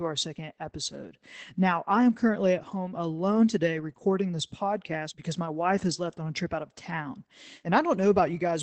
our second episode. Now, I am currently at home alone today recording this podcast because my wife has left on a trip out of town. And I don't know about you guys